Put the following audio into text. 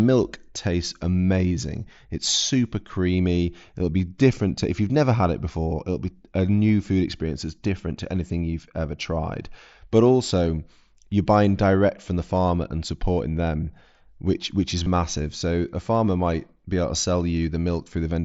milk tastes amazing. It's super creamy. It'll be different to, if you've never had it before, it'll be a new food experience that's different to anything you've ever tried. But also, you're buying direct from the farmer and supporting them, which which is massive. So a farmer might be able to sell you the milk through the vending